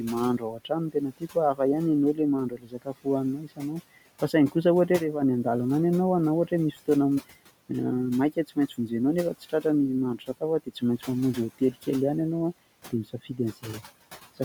mahandro ao an-trano no tena tiako a, hafa ihany ianao le mahandro an'le sakafo hohaninao isan'andro fa saingy kosa ohatra hoe rehefa any an-dàlana any ianao a na ohatra hoe misy fotoana maika tsy maintsy vonjenao nefa tsy tratra ny mahandro sakafo de tsy maintsy mamonjy hôtely kely ihany ianao de misafidy an'zay